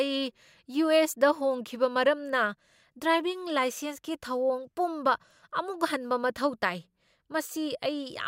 ꯑꯩ U. S. ꯗ ꯍꯣꯡꯈꯤꯕ ꯃꯔꯝꯅ ꯗ꯭ꯔꯥꯏꯚꯤꯡ ꯂꯥꯏꯁꯦꯟꯁꯀꯤ ꯊꯧꯑꯣꯡ ꯄꯨꯝꯕ ꯑꯃꯨꯛ ꯍꯟꯕ ꯃꯊꯧ ꯇꯥꯏ, ꯃꯁꯤ ꯑꯩ